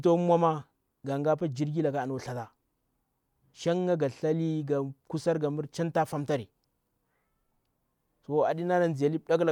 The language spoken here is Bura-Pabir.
mtau mwama ga wula apa jirki laka nakwa thtaa. Shanga ga tlshadi ga kusar hsan ta fantari. To adi na na ndzeli